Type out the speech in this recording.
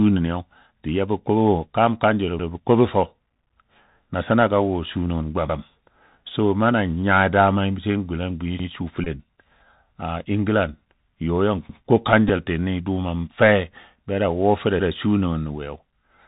nən sə yɔ bə ko wo kaam kanjəlɔ bə kobɔ fou, nasanagɔ a wo su nən gwam n so naa nya damai sai nan gwi su fəlɛn a england yɔ yan ko kanjəltini dʊʊmɔ a fɛi be da wɔ fou da su nən woi